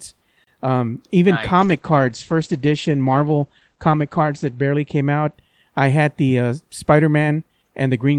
um, even nice. comic cards, first edition Marvel comic cards that barely came out. I had the uh, Spider Man and the Green